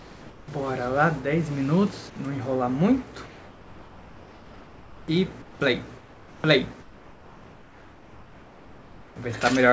bora lá, 10 minutos, não enrolar muito. E play, play. Vou ver se tá melhor